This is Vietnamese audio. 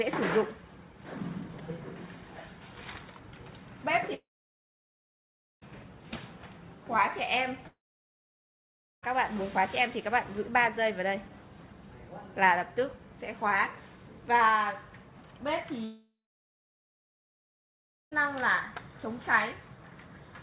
dễ sử dụng bếp thì khóa trẻ em các bạn muốn khóa trẻ em thì các bạn giữ 3 giây vào đây là lập tức sẽ khóa và bếp thì năng là chống cháy